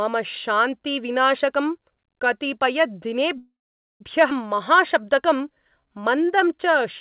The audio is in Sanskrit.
मम शान्तिविनाशकं, कतिपयदिनेभ्यः महाशब्दकं, मन्दं च